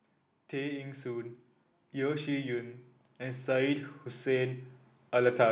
Tay Eng Soon Yeo Shih Yun and Syed Hussein Alatas